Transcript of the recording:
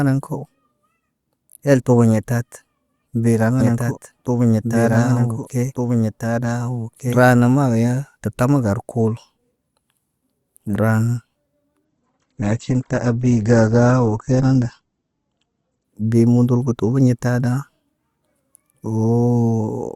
ko. El toboɲe tat biraŋgana ko togoɲo tada wo ke. Dəra namaga ya tə tamagar kul. Dəraa, yatin ta abi gaga wo kena nda. Gimondo gə tə ogoɲo taada. Woo